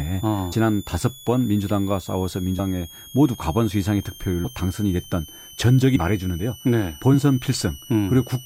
어. 지난 다섯 번 민주당과 싸워서 민주당의 모두 과반수 이상의 득표율로 당선이 됐던 전적이 말해주는데요. 네. 본선 필승 음. 그리고 국가